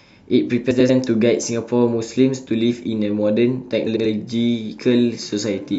IT prepares them to guide Singapore Muslims to live in A modern technological society